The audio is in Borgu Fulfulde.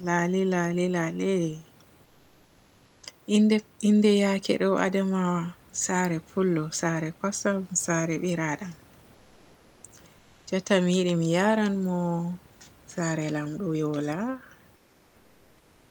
lalay, lalay, lalay. Innde yaake ɗo Adamawa, saare pullo, saare kosam, saare biradam. Jutta mi yiɗi mi yaaran mun saare laamɗo Yola,